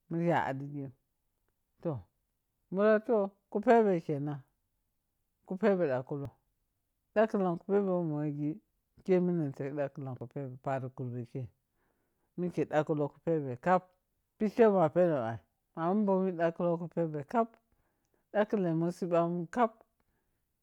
mike a aghephem mura toh mura toh ku pebe kenan kupebe dakhuloa dakhilan kupebe womu wosi ke mamani dakhilab kupebe pari kur beke kurbe mike daklulou kupehe pari kurbe ke mike dakhu loce kupebe kab pike muna penom ai amma bomi dakhu lou ku pebekal dakhi lemun siba mun kap